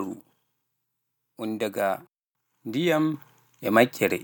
ɗum daga ndiyam e makkere.